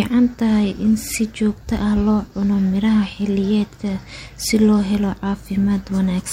fiican tahay in si joogto ah loo cuno miraha xilliyeedka si loo helo caafimaad wanaagsan